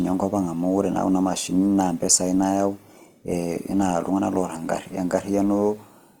enkopang' amu ore naa kuna mashinini naa mpesai nayaau ee naa iltung'ana loata enkarriyano